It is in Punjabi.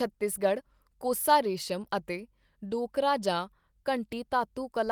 ਛੱਤੀਸਗੜ੍ਹ 'ਕੋਸਾ ਰੇਸ਼ਮ' ਅਤੇ 'ਡੋਕਰਾ ਜਾਂ ਘੰਟੀ ਧਾਤੂ ਕਲਾ'